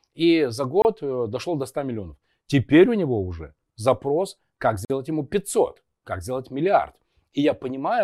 И за год э, дошел до 100 миллионов. Теперь у него уже запрос, как сделать ему 500, как сделать миллиард. И я понимаю,